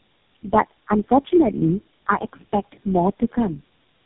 but unfortunately I expect more to come